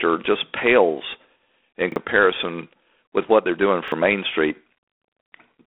just pales in comparison with what they're doing for Main Street.